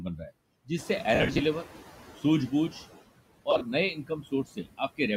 बन रहा है जिससे एनर्जी लेवल सूझबूझ और नए इनकम सोर्स से आपके